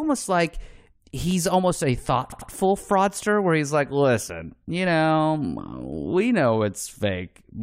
almost like he's almost a thoughtful fraudster where he's like, listen, you know, we know it's fake.